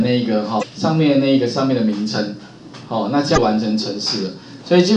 那个哈，上面那个上面的名称，好，那这完成程式了。所以基